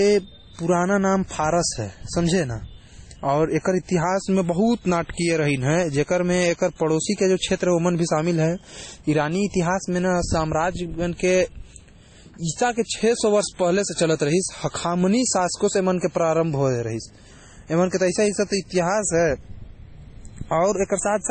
पुराने नाम फारस रहिस। ख़ामोनी शासक मन से एमन के प्रारंभ होये रहिस। जहा पे तेल